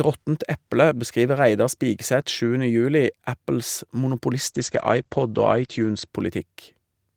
råttent eple" beskriver Reidar Spigseth 7. juli Apples monopolistiske iPod- og iTunes-politikk.